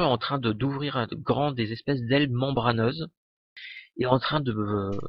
est en train d'ouvrir grand des espèces d'ailes membraneuses et en train de